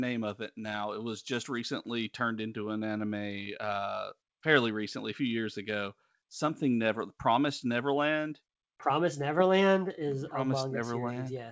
name of it now. It was just recently turned into an anime, uh, fairly recently, a few years ago. Something never promised Neverland. Promised Neverland is Promised Neverland. Series,